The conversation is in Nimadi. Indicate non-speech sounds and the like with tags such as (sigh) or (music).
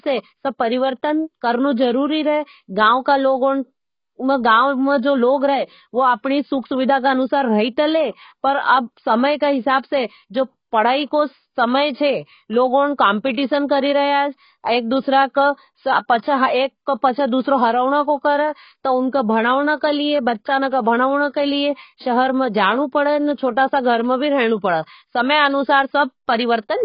से सब परिवर्तन करनू जरूरी रहे। गाउ में जो लोग रहे वो (hesitation) आपनी सुख सुविधा का अनूसार रहते ले पर अब समय का हिसाब से जो पढ़ाई को समय छे लोगों काम्पिटीशन करी रहे। आज एक दूसरा का पचे एक का पचे दूसरो हरावना को करे तो उनका भावना का लिए बच्चाना का भनावना का लिए शहर में जानू पड़े। उनने छोटा सा घर में भी रहनू पड़े समय अनूसार सब परिवर्तन